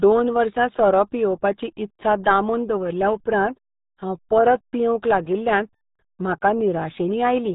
दोन वर्सां सोरो पियेवपाची ईत्सा दामून दरवरल्याउपरांत हांव परत पियेवंक लागिल्ल्यान म्हाका निराशेणी आयली.